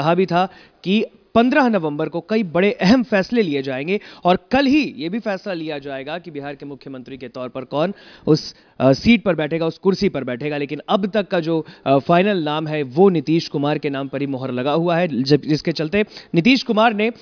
कहा भी था कि 15 नवंबर को कई बड़े अहम फैसले लिए जाएंगे और कल ही ये भी फैसला लिया जाएगा कि बिहार के मुख्यमंत्री के तौर पर कौन उस सीट पर बैठेगा उस कुर्सी पर बैठेगा लेकिन अब तक का जो फाइनल नाम है वो नीतीश कुमार के नाम पर ही मोहर लगा हुआ है जिसके चलते नीतीश कुमार ने